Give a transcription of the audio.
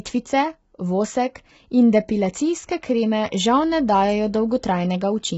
Britvice, vosek in depilacijske kreme žal ne dajejo dolgotrajnega